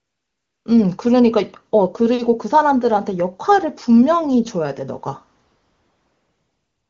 음, 그러니까, 어, 그리고 그 사람들한테 역할을 분명히 줘야 돼, 너가.